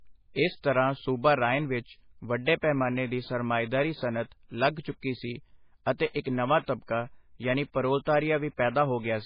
ਇਸ ਤਰ੍ਹਾਂ ਸੂਬਾ ਰਾਏਨ ਵਿੱਚ ਵੱਡੇ ਪੈਮਾਨੇ ਦੀ ਸਰਮਾਏਦਾਰੀ ਸਨਅਤ ਲੱਗ ਚੁੱਕੀ ਸੀ ਅਤੇ ਇੱਕ ਨਵਾਂ ਤਬਕਾ ਯਾਨੀ ਪਰੋਲਤਾਰੀਆ ਵੀ ਪੈਦਾ ਹੋ ਗਿਆ